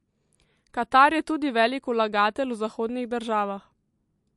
Katar je tudi velik vlagatelj v zahodnih državah.